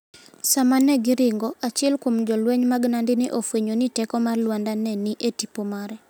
Sama ne giringo, achiel kuom jolweny mag Nandi ne ofwenyo ni teko mar Lwanda ne ni e tipo mare.